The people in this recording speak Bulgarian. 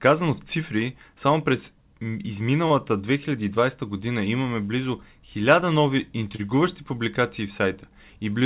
Казано в цифри, само през изминалата 2020 година имаме близо 1000 нови интригуващи публикации в сайта и